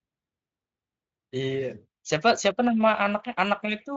iya. Siapa siapa nama anaknya? Anaknya itu